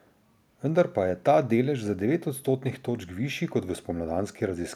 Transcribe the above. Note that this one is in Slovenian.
Vendar pa je ta delež za devet odstotnih točk višji kot v spomladanski